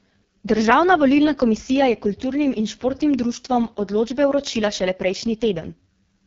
Državna volilna komisija je kulturnim in športnim društvom odločbe vročila šele prejšnji teden.